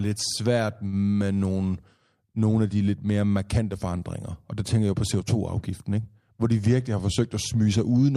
lidt svært med nogle... Øh, nogle af de lidt mere markante forandringer. Og der tænker jeg på CO2-afgiften, ikke? hvor de virkelig har forsøgt at smyge sig udenom